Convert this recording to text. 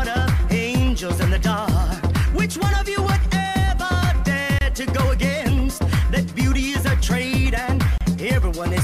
of angels in the dark. Which one of you would ever dare to go against that beauty is a trade?